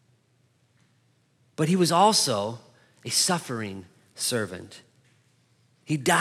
but he was also a suffering servant. He